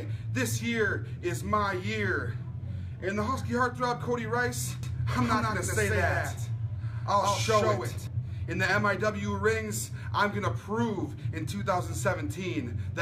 this year is my year. And the Husky heartthrob Kody Rice, I'm not gonna say that. I'll show it. In the MIW rings, I'm gonna prove in 2017